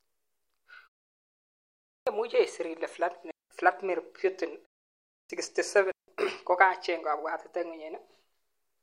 Komemuche isir ile Vladimir Putin,67, kokacheng kapwatitengyn